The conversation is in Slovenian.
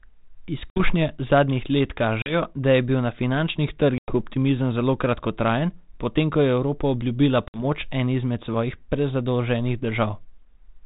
Izkušnje zadnjih let kažejo, da je bil na finančnih trgih optimizem zelo kratkotrajen, potem ko je Evropa obljubila pomoč eni izmed svojih prezadolženih držav.